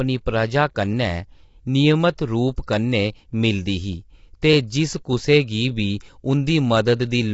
अपनी प्रजा कन्नै नियमत रूप कन्नै मिलदी ही, ते जिस कुसै गी बी उं'दी मदद दी